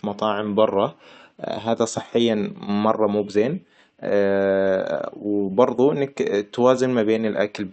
مطاعم برا. هذا صحياً مرة مو بزين. وبرضو إنك توازن ما بين الأكل